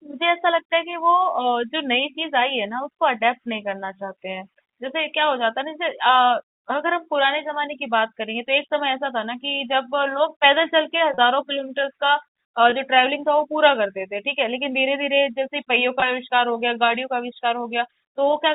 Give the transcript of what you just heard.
मुझे ऐसा लगता है कि वो अ, जो नई चीज आई है ना उसको अडेप्ट नहीं करना चाहते हैं जैसे क्या हो जाता है ना जैसे अ, अगर हम पुराने जमाने की बात करेंगे तो एक समय ऐसा था ना कि जब लोग पैदल चल के हजारों किलोमीटर का अ, जो ट्रैवलिंग था वो पूरा करते थे ठीक है लेकिन धीरे धीरे जैसे पहियों का आविष्कार हो गया गाड़ियों का आविष्कार हो गया तो वो क्या